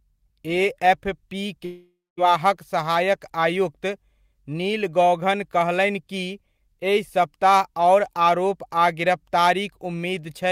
AFP के कार्यवाहक सहायक आयुक्त, नील गौघन कहलनि कि एहि सप्ताह आओर आरोप आ गिरफ्तारीक उम्मीद छै।